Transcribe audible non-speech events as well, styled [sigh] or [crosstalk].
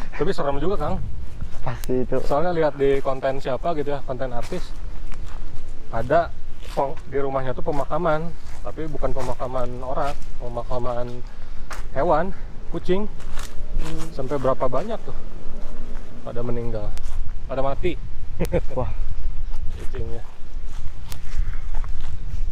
Tapi serem juga Kang. Pasti itu. Soalnya lihat di konten siapa gitu ya, konten artis ada di rumahnya tuh pemakaman, tapi bukan pemakaman orang, pemakaman hewan, kucing hmm. sampai berapa banyak tuh pada meninggal pada mati [laughs] wah kucingnya